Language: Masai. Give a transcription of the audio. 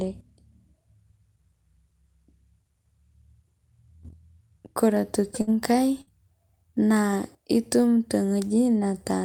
kore otoki ng'ai naa itum teng'oji nataana